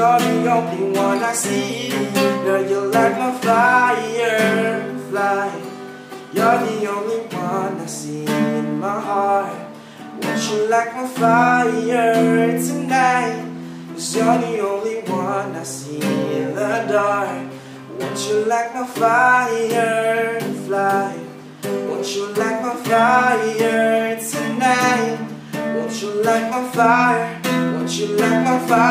you're the only one I see Girl, you're like my firefly You're the only one I see in my heart Won't you like my fire tonight? Cause you're the only one I see in the dark won't you like my firefly? Won't you like my fire tonight? Won't you like my fire? Won't you like my